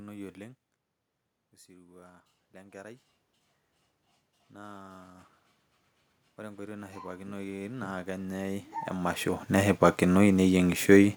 oleng' osirua le nkerai, naa ore enkoitoi nashipakinoi naa kenyai emasho, neshipakinoi, neyieng'ishoi